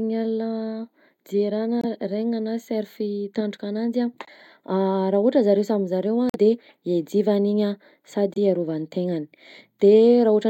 orignal, diera na renne na serfa i tandroka ananjy a: raha ohatra zareo samy zareo a de iadivany igny a sady iarovan'ny tegnany, de raha ohatra